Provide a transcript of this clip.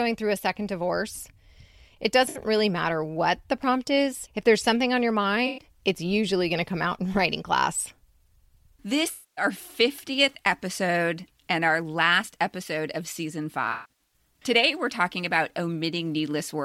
going through a second divorce. It doesn't really matter what the prompt is. If there's something on your mind, it's usually going to come out in writing class. This our 50th episode and our last episode of season five. Today, we're talking about omitting needless